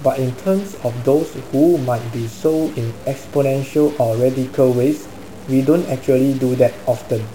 but in terms of those who might be so in exponential or radical ways we don't actually do that often